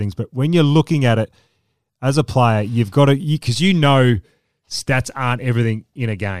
things. But when you're looking at it as a player, you've got to because you, you, know stats aren't everything in a game.